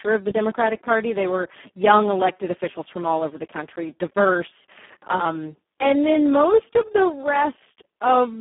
of the Democratic Party. They were young elected officials from all over the country, diverse. Um, and then most of the rest of